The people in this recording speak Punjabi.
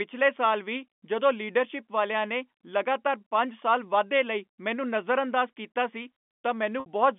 ਪਿਛਲੇ ਸਾਲ ਵੀ ਜਦੋਂ ਲੀਡਰਸ਼ਿਪ ਵਾਲਿਆਂ ਨੇ ਲਗਾਤਾਰ ਪੰਜ ਸਾਲ ਵਾਧੇ ਲਈ ਮੈਨੂੰ ਨਜ਼ਰਅੰਦਾਜ਼ ਕੀਤਾ ਸੀ ਤਾਂ ਮੈਨੂੰ ਬਹੁਤ